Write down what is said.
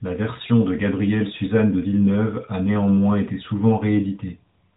La version de Gabrielle-Suzanne de Villeneuve a néanmoins été souvent rééditée.